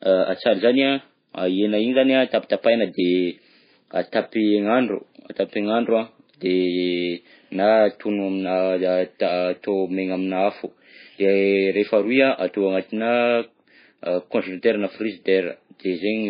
a antsaly zany an, i hena iny zany an tapitapahina de atapy haign'andro, atapy haign'andro an de na atono aminà ata-atao maigna aminà afo de le faharoy an atao anatina congelateur na frizidera, dia zegny ny